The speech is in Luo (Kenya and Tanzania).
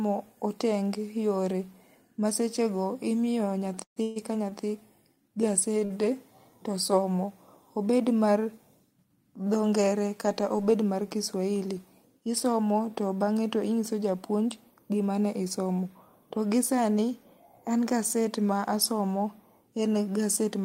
ma oteng yore ma seche go imiyo nyathi ka nyathi gasede to somo. Obed mar dho Ngere kata obed mar Kiswahili. Isomo to bang'e to ing'iso japuonj gima ne isomo. To gisani an gaset ma asomo en gaset